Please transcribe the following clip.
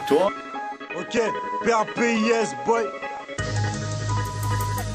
Toi Ok, PAPIS, boy.